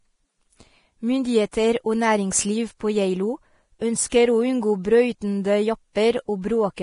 Myndigheter og næringsliv på Geilo ønsker å unngå brautende japper og bråkete